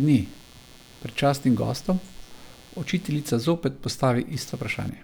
dni, pred častnim gostom, učiteljica zopet postavi isto vprašanje.